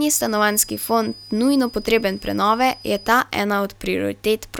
stanovanjski fond nujno potreben prenove, je ta ena od prioritet